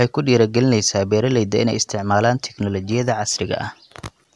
ku dhiirigelinaysaa beeralayda inay isticmaalaan tignoolajiyada casriga ah.